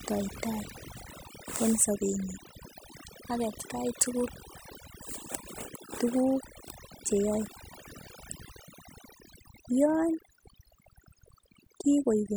testotai en sobenyin ak atkai tugul tuguk Che yoe yon kigoik